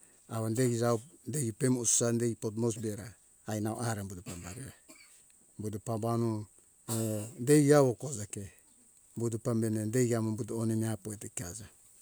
awo day jawo day pemu sunday port moresby hera ai nau ahara umbuto pambare umbuto pambahono a day awo kozeke umbuto pambu ene day amo umbuto onene apo ato keaza